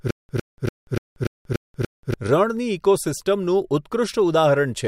રણની ઇકોસિસ્ટમનું ઉત્કૃષ્ટ ઉહાહરણ